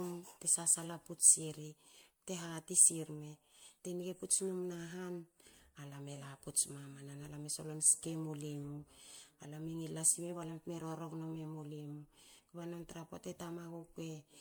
te sasala puts siri. bte hati sirme te niga puts numna han. alam e laputs mamana. na lam e solon ske mulimu. alam e ngil la simebalam tme rorou gnome mulimu. alam e ngil la sime balam tme rorou gno memulimu. kba nona tra pota. e tamaguku